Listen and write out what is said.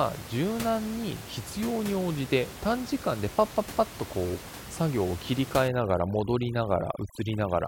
が柔軟に必要に応じて短時間でパッパッパッとこう作業を切り替えながら戻りながら移りなが